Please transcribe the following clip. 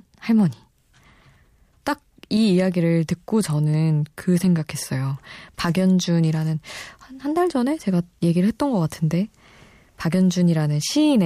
할머니. 딱 이 이야기를 듣고 저는 그 생각했어요. 박연준이라는 한 달 전에 제가 얘기를 했던 것 같은데 박연준이라는 시인의